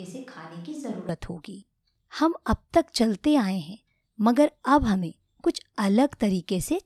से खाने की ज़रूरत होगी हम अब तक चलते आए हैं मगर अब हमें कुछ अलग तरीके से